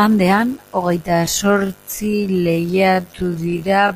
Igandean, hogeita zortzi, lehiatu dira